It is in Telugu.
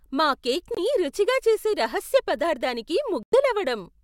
మా కేక్ని రుచిగా చేసే రహస్య పదార్థానికి ముగ్ధులవడం